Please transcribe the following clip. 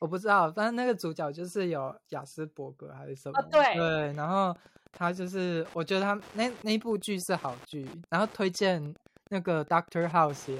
我不知道。但是那个主角就是有雅斯伯格还是什么？啊，对对。然后他就是，我觉得他那那部剧是好剧。然后推荐那个《Doctor House》也